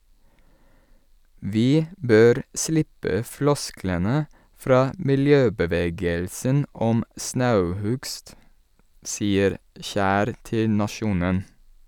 Vi bør slippe flosklene fra miljøbevegelsen om snauhugst, sier Kjær til Nationen.